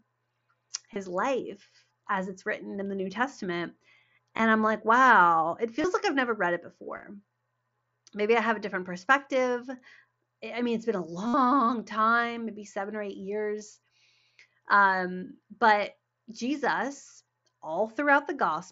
his life as it's written in the New Testament. And I'm like, wow, it feels like I've never read it before. Maybe I have a different perspective. I mean, it's been a long time, maybe seven or eight years. Um, but Jesus, all throughout the